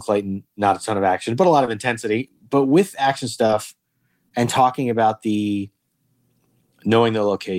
Clayton, not a ton of action, but a lot of intensity. But with action stuff and talking about the knowing the location,